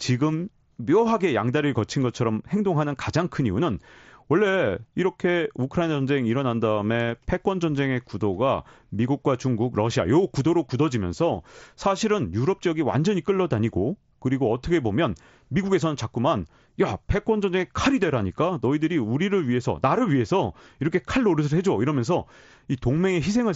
지금 묘하게 양다리를 거친 것처럼 행동하는 가장 큰 이유는 원래 이렇게 우크라이나 전쟁 일어난 다음에 패권 전쟁의 구도가 미국과 중국, 러시아 요 구도로 굳어지면서 사실은 유럽 지역이 완전히 끌려다니고 그리고 어떻게 보면 미국에서는 자꾸만 야 패권 전쟁의 칼이 되라니까 너희들이 우리를 위해서 나를 위해서 이렇게 칼 노릇을 해줘 이러면서 이 동맹의 희생을